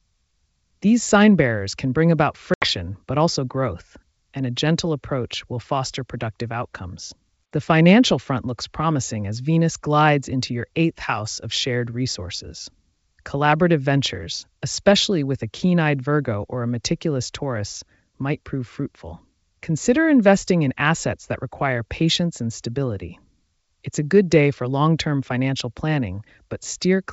These sign bearers can bring about friction, but also growth, and a gentle approach will foster productive outcomes. The financial front looks promising as Venus glides into your eighth house of shared resources. Collaborative ventures, especially with a keen eyed Virgo or a meticulous Taurus, might prove fruitful consider investing in assets that require patience and stability. It's a good day for long term financial planning, but steer